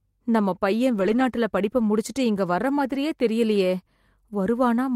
நம்ம பையன் வெளிநாட்டுல படிப்ப முடிச்சுட்டு இங்க வர்ற மாதிரியே தெரியலையே. வருவானா